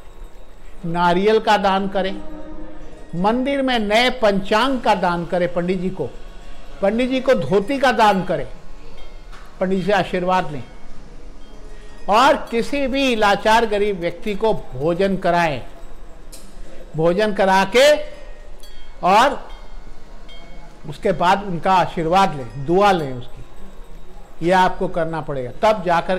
नारियल का दान करें मंदिर में नए पंचांग का दान करें पंडित जी को पंडित जी को धोती का दान करें पंडित जी से आशीर्वाद लें और किसी भी लाचार गरीब व्यक्ति को भोजन कराएं भोजन करा के और उसके बाद उनका आशीर्वाद लें दुआ लें उसकी यह आपको करना पड़ेगा तब जा कर